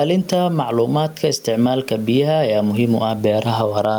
Ilaalinta macluumaadka isticmaalka biyaha ayaa muhiim u ah beeraha